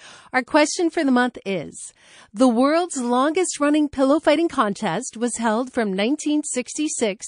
our question for the month is The world's longest running pillow fighting contest was held from 1966